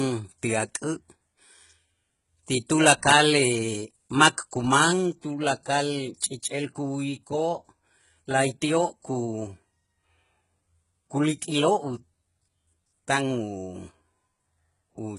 ti ak'ä' ti tulakal mak kuman tulakal ch'ich'el ku'u'yikoo' la'ayti'oo' ku- kulikloo' tan u-